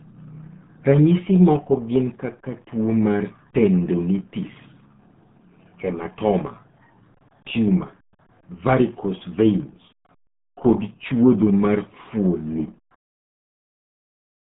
Ranyisi moko gin kaka tuwo mar tendonitis, hematoma, tumor, varicose veins, kod chwodho mar fuoni.